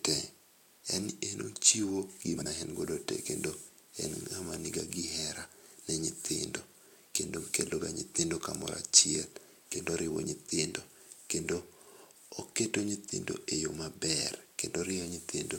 te yaani en ochiwo gi ma en go te kendo en ga gi hera ne nyithindo, kendo oketo ga nyithindo ka moro achiel ,kendo oriwo nyithindo ,kendo oketo nyithindo e yoo maber ,kendo orieyo nyithindo